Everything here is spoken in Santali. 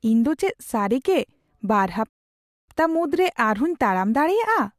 ᱤᱧ ᱫᱚ ᱪᱮᱫ ᱥᱟᱹᱨᱤᱜᱮ ᱵᱟᱨ ᱦᱟᱯᱛᱟ ᱢᱩᱫᱨᱮ ᱟᱨᱦᱚᱸᱧ ᱛᱟᱲᱟᱢ ᱫᱟᱲᱮᱭᱟᱜᱼᱟ ?